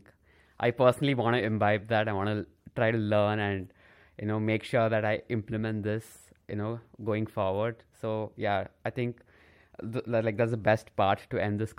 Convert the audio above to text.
I personally want to imbibe that. I want to try to learn and, you know, make sure that I implement this, you know, going forward. So, yeah, I think th- like that's the best part to end this